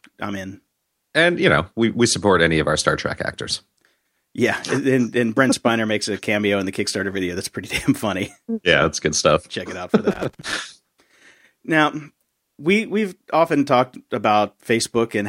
I'm in and you know, we we support any of our Star Trek actors. Yeah, and, and Brent Spiner makes a cameo in the Kickstarter video. That's pretty damn funny. Yeah, that's good stuff. Check it out for that. now, we we've often talked about Facebook and